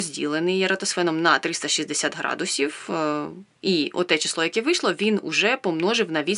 розділений ератосфеном на 360 градусів, е, і оте число, яке вийшло, він уже помножив на